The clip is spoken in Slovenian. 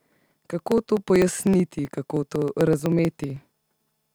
Kako to pojasniti, kako to razumeti?